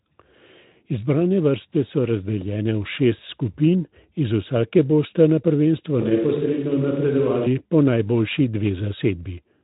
Izbrane vrste so razdeljene v šest skupin, iz vsake bosta na prvenstvo neposredno napredovali po najboljši dve zasedbi.